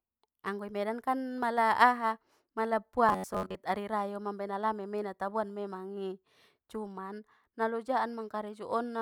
anggo i medan kan mala aha mala puaso get ari rayo mambaen alame mei nataboan mei mang i cuman, nalojaan mangkarejo on